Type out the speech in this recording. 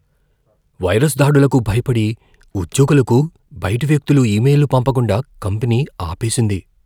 Virus దాడులకు భయపడి ఉద్యోగులకు బయటి వ్యక్తులు ఇమెయిల్లు పంపకుండా కంపెనీ ఆపేసింది.